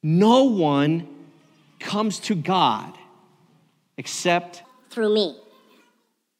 No one comes to God except through me.